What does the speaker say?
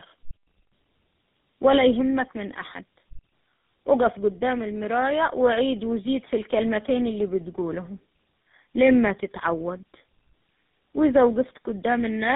ولا يهمك من أحد، أقف قدام المراية وعيد وزيد في الكلمتين اللي بتقولهم، لين ما تتعود. وإذا وقفت قدام الناس